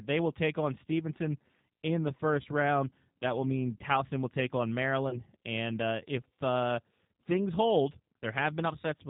They will take on Stevenson in the first round. That will mean Towson will take on Maryland. And uh, if uh, things hold, there have been upsets